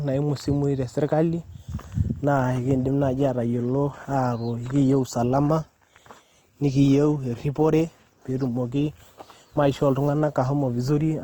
naiimu empisai tesirkali naa aikidim nayiu atayiolo ajo akiiyiu Usalama nikiyiu erripore pee etumoki Maisha oltung'anak ashomo Visuuri